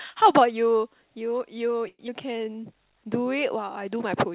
how about you you you you can do it while I do my